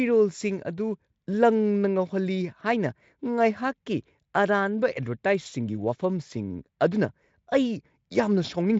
ꯐꯤꯔꯣꯜꯁꯤꯡ ꯑꯗꯨ ꯂꯪꯅ ꯉꯧꯍꯜꯂꯤ ꯍꯥꯏꯅ ꯉꯥꯢꯍꯥꯛꯀꯤ ꯑꯔꯥꯟꯕ ꯑꯦꯗꯚꯔꯇꯥꯢꯁꯁꯤꯡꯒꯤ ꯋꯥꯐꯝꯁꯤꯡ ꯑꯗꯨꯅ ꯑꯩ ꯌꯥꯝꯅ ꯁꯥꯎꯅꯤꯡꯍꯜꯂꯤ꯫